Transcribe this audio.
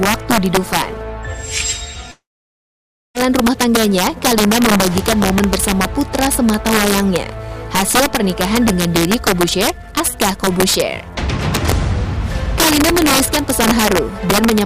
waktu di Dufan. persoalan rumah tangganya, Kalina membagikan momen bersama putra semata wayangnya. Hasil pernikahan dengan Deddy Kobusher, Aska Kobusher. Kalina menuliskan pesan haru dan